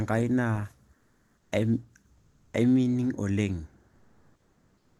Enkai naa aminin oleng'